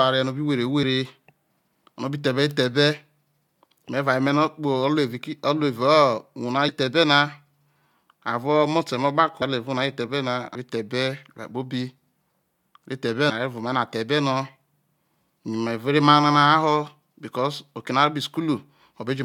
aware no bi nwere bwere ono bi ther ebe ther ebe̠ me̠ re̠ nue oye me̠ no̠o̠ kpo okpohoevao uwor no are thei e̠be̠ na avo o̠mo̠te̠ me̠ okpuko are̠ ruo evao uwor no̠ are ro ther e̠be̠ na are ther e̠be̠ oghere kpobi aje ther e̠be̠ are vue̠ oma ino a thei ebe no yo me vue ero emaha nano ahai no because oke no̠ aro kpoho isukulu o̠ be